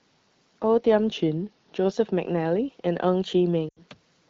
O Thiam Chin Joseph Mcnally and Ng Chee Meng